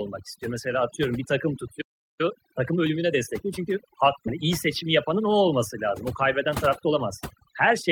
olmak istiyor. Mesela atıyorum bir takım tutuyor. Takım ölümüne destekliyor. Çünkü haklı hani iyi seçimi yapanın o olması lazım. O kaybeden tarafta olamaz. Her